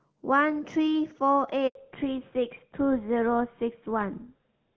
one three four eight three six two zero six one